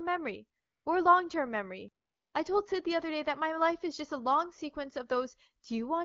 memory, or long term memory, I told Sid the other day that my life is just a long sequence of those do you want